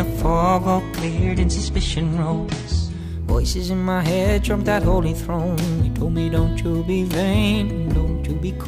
the fog all cleared and suspicion rose, voices in my head from that holy throne. He told me, Don't you be vain and don't you be